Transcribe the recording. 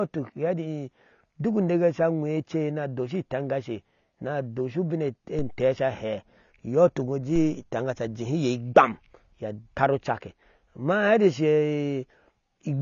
iyotuk duk uneke ye sa wehe echeye na doshi itengashe, na doshni ubine ente sha hee iyotuk itengashe a jehiye igam iye atar uchake, amma hashi